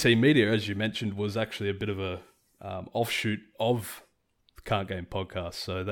DT Media, as you mentioned, was actually a bit of a um, offshoot of can't Game podcast. So